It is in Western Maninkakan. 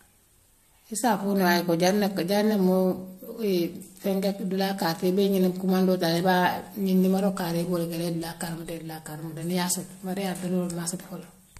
issaa kuu no aye ko jaŋ le ko jaŋ lemuu feŋke dulaa kaa ibee ňiniŋ kumandoo taa ibaa ňiŋ nimeroo kaare ikewola kele yee dulaa kaari muta yee dulaa kaari muta niŋ yaa soto baree ntoolu woo maa soto folo.